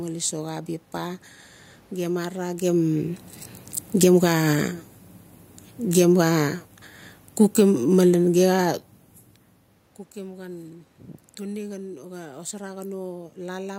ngali soxa paa gem arara gem xaa gem xaa kukim malen ge xa kukim ngan tuni xhan xosara xano lala